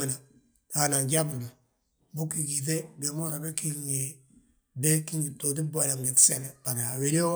hana njaburi ma. Bógi gyíŧe biti ma húri yaa be gí ngi btooti bwoda ngi gsele. Bara a wédi wo,